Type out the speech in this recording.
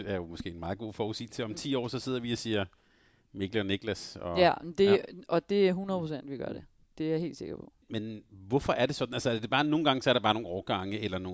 er jo måske en meget god forudsigelse til, om 10 år så sidder vi og siger, Mikkel og Niklas. Og, ja, det, ja, og det er 100 procent, vi gør det. Det er jeg helt sikker på. Men hvorfor er det sådan? Altså, er det bare, nogle gange så er der bare nogle årgange eller